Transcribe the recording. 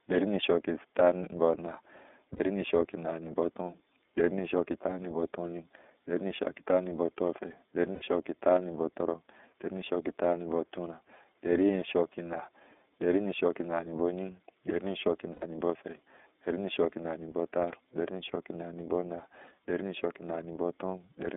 dari ni shukina nibɔɔ atar, dari ni shukina nibo ana, dari ni shukina nibɔɔ atɔɔ, dari ni shukina nibɔɔ tɔnyiŋ, dari ni shukina